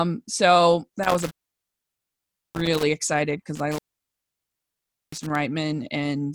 so that excited because Reitman and